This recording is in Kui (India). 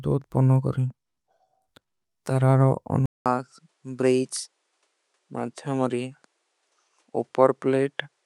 ପନା କରେଂ। ତାରାରା ଅନୁନା ବ୍ରେଜ ମାଥ୍ଯମରୀ ଓପର ପ୍ଲେଟ